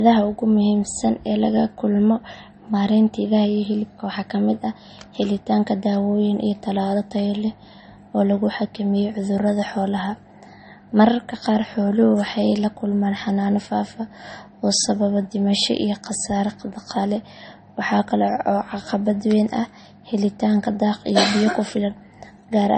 ugu muhiimsan ee laga kulmo maareynta idaha iyo hilibka waxaa ka mid ah helitaanka daawooyin iyo talaallo tayo leh oo lagu xakameeyo cudurrada xoolaha. Mararka qaar xooluhu waxay la kulmaan xanuunno faafa oo sababa dhimasho iyo khasaare dhaqaale. Waxaa kale oo caqabad weyn ah helitaanka daaq iyo biyo ku filan, gaar